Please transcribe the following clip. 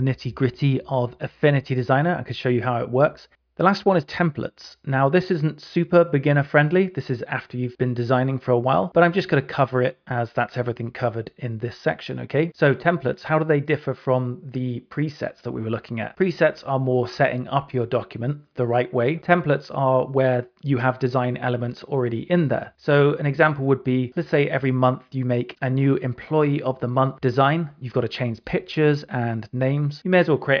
nitty gritty of Affinity Designer, I could show you how it works, the last one is templates. Now this isn't super beginner friendly, this is after you've been designing for a while, but I'm just going to cover it as that's everything covered in this section, okay? So templates, how do they differ from the presets that we were looking at? Presets are more setting up your document the right way. Templates are where you have design elements already in there. So an example would be, let's say every month you make a new employee of the month design, you've got to change pictures and names. You may as well create